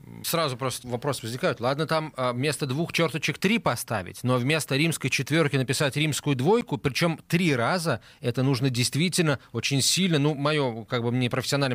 сразу просто вопрос возникает. Ладно, там э, вместо двух черточек три поставить, но вместо римской четверки написать римскую двойку, причем три раза, это нужно действительно очень сильно, ну, мое, как бы, мне профессиональное